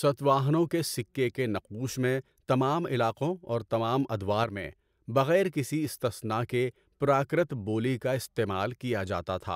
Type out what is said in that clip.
ساتواہنوں کے سکے کے نقوش میں، تمام علاقوں اور تمام ادوار میں، بغیر کسی استثناء کے پراکرت بولی کا استعمال کیا جاتا تھا۔